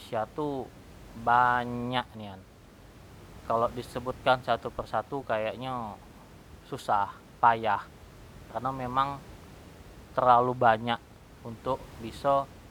tu, banyak nian, kalo sebutkan satu-satu tu susah, payah, kareno memang terlau banyak untuk biso